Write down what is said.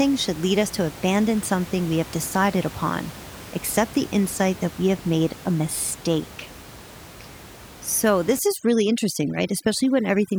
should lead us to abandon something we have decided upon, except the insight that we have made a mistake. So, this is really interesting, right? Especially when everything